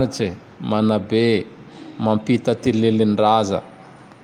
Manabe, Mampita ty lilin-dRaza.